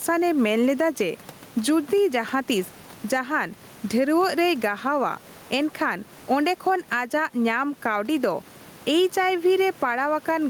ᱦᱟᱥᱟᱱᱮ ᱢᱮᱱᱞᱮᱫᱟ ᱡᱮ ᱡᱩᱫᱤ ᱡᱟᱦᱟᱸ ᱛᱤᱥ ᱡᱟᱦᱟᱱ ᱰᱷᱟᱹᱨᱣᱟᱹᱜ ᱨᱮᱭ ᱜᱟᱦᱟᱣᱟ, ᱮᱱᱠᱷᱟᱱ ᱚᱸᱰᱮ ᱠᱷᱚᱱ ᱟᱡᱟᱜ ᱧᱟᱢ ᱠᱟᱹᱣᱰᱤ ᱫᱚ ᱮᱭᱤᱪᱹᱟᱭᱹᱵᱷᱤᱹ ᱨᱮ ᱯᱟᱲᱟᱣ ᱟᱠᱟᱱ